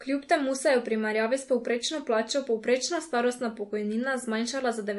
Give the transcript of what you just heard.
Kljub temu se je v primerjavi s povprečno plačo povprečna starostna pokojnina zmanjšala za